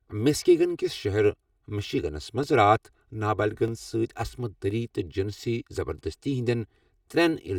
Muskegon کِس شہر مشیگنس منٛز راتھ نابالِغن سۭتۍ عصمت دری تہٕ جنسی زبردٔستی ہنٛدٮ۪ن ترین